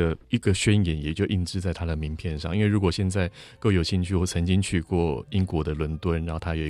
的一个宣言，也就印制在他的名片上。因为如果现在各位有兴趣，我曾经去过英国的伦敦，然后他有一